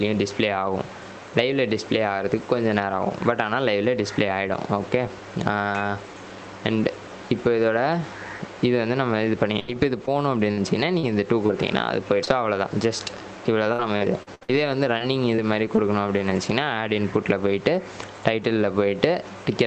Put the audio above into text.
லைவ்லேயும் display ஆகும் லைவில் display ஆகிறதுக்கு கொஞ்சம் நேரம் ஆகும் பட் ஆனால் லைவில் டிஸ்பிளே ஆகிடும் ஓகே அண்ட் இப்போ இதோட இது வந்து நம்ம இது பண்ணி இப்போ இது போகணும் அப்படின்னு நினச்சிங்கன்னா நீங்கள் இந்த டூ கொடுத்தீங்கன்னா அது போயிடுச்சு அவ்வளோதான் ஜஸ்ட் இவ்வளோ தான் நம்ம இது இதே வந்து ரன்னிங் இது மாதிரி கொடுக்கணும் அப்படின்னு நினச்சிங்கன்னா ஆட் இன்புட்டில் போயிட்டு டைட்டிலில் போயிட்டு டிக்கெட்